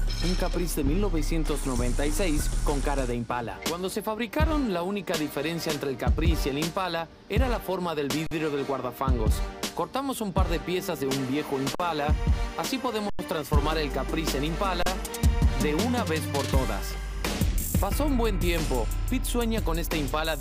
un Caprice de 1996 con cara de Impala. Cuando se fabricaron, la única diferencia entre el Caprice y el Impala era la forma del vidrio del guardafangos. Cortamos un par de piezas de un viejo Impala, así podemos transformar el Caprice en Impala de una vez por todas. Pasó un buen tiempo. Pete sueña con esta impala